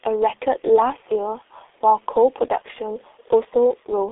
A record last year while coal production also rose